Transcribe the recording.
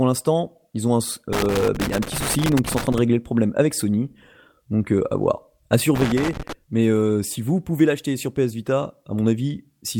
l'instant, ont euh, bah, il y a un petit souci, donc ils sont en train de régler le problème avec Sony. Donc euh, à voir, à surveiller. Mais euh, si vous pouvez l'acheter sur PS Vita, à mon avis, s'ils